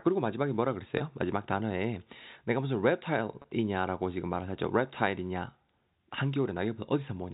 그리고 마지막에 뭐라 그랬어요? 마지막 단어에 내가 무슨 랩타일이냐라고 지금 말하셨죠. 을 랩타일이냐. 한겨울에 날개보다 어디서 뭐냐